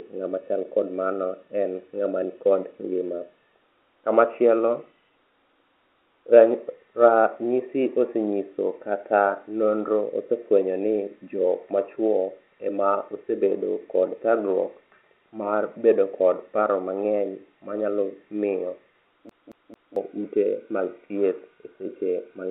ng'ama chal kod mano, en ng'ama nikod ngima. Kama chielo rang'isi oseng'iso kata nonro osefwenyo ni jok machuwo ema osebedo kod thagruok mar bedo kod paro mang'eny manyalo miyo ute mag thieth e seche